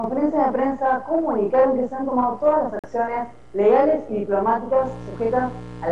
conferencia de prensa comunicaron que se han tomado todas las acciones legales y diplomáticas sujetas a